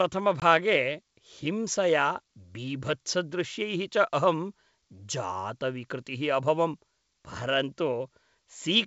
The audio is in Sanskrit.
प्रथमभागे हिंसया बीभत्सदृश्यैः च अहं जातविकृतिः अभवं, परन्तु